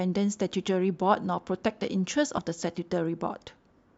defendant statutory board nor protects the interests of the statutory board